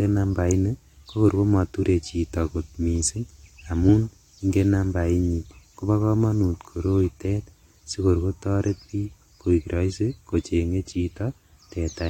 nambaini kokor komoture chito kot missing' amun ingen nambainyin kobo komonut koroitet sikor kotoret bik koik roisi kochenge chito tetanyiny